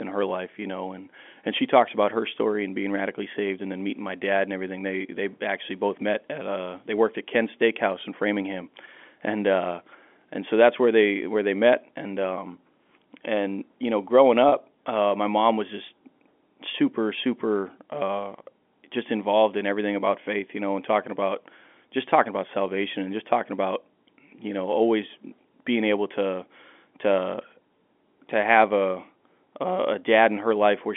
in her life, you know. And and she talks about her story and being radically saved, and then meeting my dad and everything. They they actually both met at uh they worked at Ken's Steakhouse in Framingham, and uh, and so that's where they where they met. And um, and you know, growing up, uh, my mom was just super super uh, just involved in everything about faith, you know, and talking about just talking about salvation and just talking about you know always being able to to to have a a dad in her life where